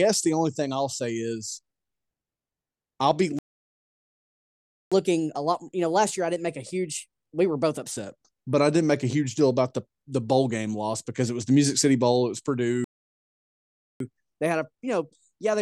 guess the only thing I'll say is I'll be looking a lot. You know, last year I didn't make a huge. We were both upset, but I didn't make a huge deal about the the bowl game loss because it was the Music City Bowl. It was Purdue. They had a you know yeah they